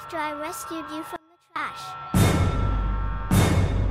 after I rescued you from trash.